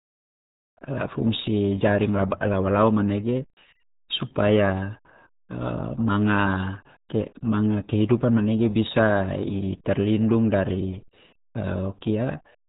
fungsi jaring laba lawa lawa manege supaya manga ke kehidupan manege bisa i terlindung dari e o kia,